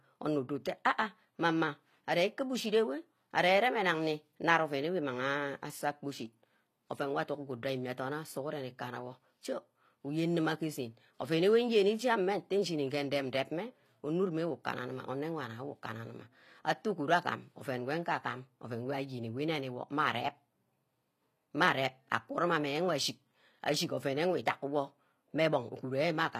onor udotte ah ah mama arear ikuba ushid ewe, arear reme nag nni, nad ouen ewe mang asong akpor ushid, ouen wor adug good ke imia adorn your sughuren nge kana-wor, uyen nima ke esen, ouen wer nyeni ijah meh ntah nghini bgee ndim- dapmeh, onoruna wor kanane anewana ukana- nima, atteh uguru agam uen wor ngagam, ouen wor ayeni wi inemi wor mah arep, ma arep akuruwa mmeh ashi. ashi gor ouen enwe idagwor meh gbor, uguru abbeh meh agam,